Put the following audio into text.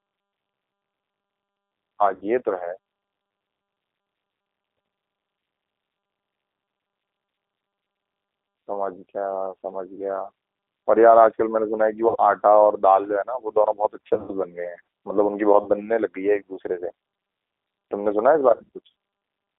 हाँ ये तो है समझ गया समझ गया और यार आजकल मैंने सुना है कि वो आटा और दाल जो है ना वो दोनों बहुत अच्छे दोस्त बन गए हैं मतलब उनकी बहुत बनने लग गई है एक दूसरे से तुमने सुना है इस बारे में कुछ